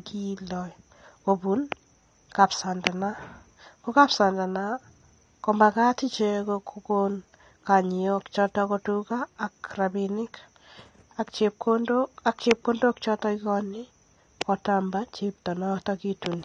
kobu kapsandano, ko kapsandano komagat ichek kokon kanyook choton ko tuga ak rapinik choton ikoni kotab chepto noton kituni.